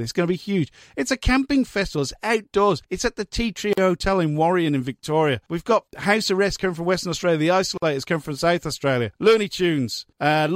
this. It's going to be huge. It's a camping festival. It's outdoors. It's at the Tea Tree Hotel in Warrion in Victoria. We've got House Arrest coming from Western Australia. The Isolators coming from South Australia. Looney Tunes, uh,